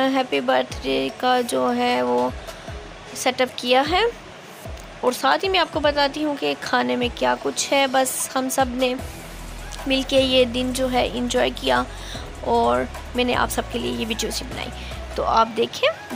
happy birthday का जो है वो सेटअप किया है और साथ ही मैं आपको बताती हूँ कि खाने में क्या कुछ है बस हम सब ने मिल के ये दिन जो है इंजॉय किया और मैंने आप सबके लिए ये भी सी बनाई तो आप देखें